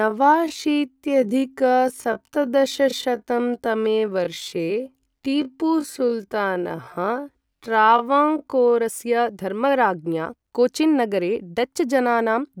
नवाशीत्यधिक सप्तदशशतं तमे वर्षे, टीपुसुल्तानः, ट्रावङ्कोरस्य धर्मराज्ञा कोचिन् नगरे डच्च जनानां